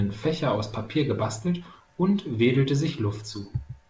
Fächer aus Papier gebastelt und wedelte sich Luft zu.